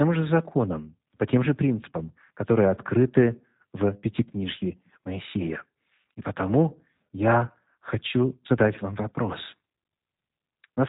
же законам, по тем же принципам, которые открыты в Пятикнижье Моисея. И потому я хочу задать вам вопрос.